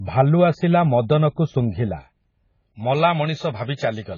ଭାଲୁ ଆସିଲା ମଦନକୁ ଶୁଙ୍ଘିଲା, ମଲା ମଣିଷ ଭାବି ଚାଲିଗଲା